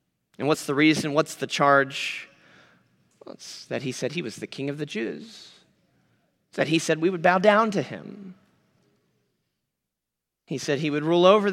And what's the reason? What's the charge? Well, it's that he said he was the king of the Jews, it's that he said we would bow down to him. He said he would rule over